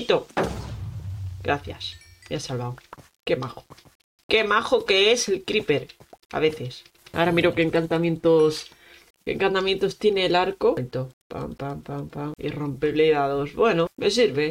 Gracias. Me ha salvado. ¡Qué majo! ¡Qué majo que es el Creeper! A veces. Ahora miro qué encantamientos... ¿Qué encantamientos tiene el arco? Pam, pam, pam, pam. Irrompible a Bueno, me sirve.